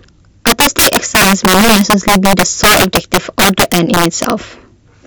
artistic excellence may not necessarily be the sole objective or the end in itself